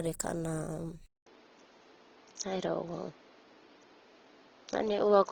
eka anana, adidawo. Nan e'u agona